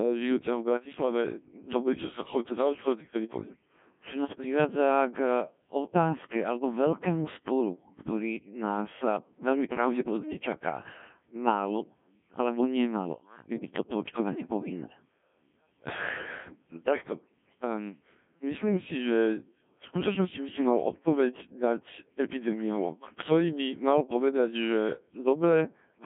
žijúceho v Bratislave dobrý čas, choď sa zaočkovať, tak tedy pôjdem. Čo nás privádza k otázke alebo veľkému sporu, ktorý nás veľmi pravdepodobne čaká. Málo alebo nemalo by byť toto očkovanie povinné? Takto. Um, myslím si, že v skutočnosti by ti mal odpoveď dať epidemiolog, ktorý by mal povedať, že dobre,